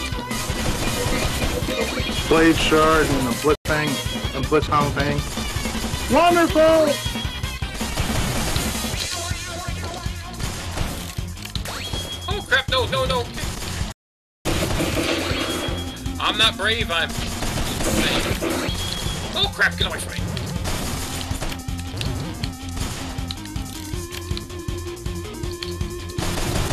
Blade Shard and the Blitz Fang and Blitz Hound Fang. Wonderful! Oh crap, no, no, no! I'm not brave, I'm... Oh crap, get away from me!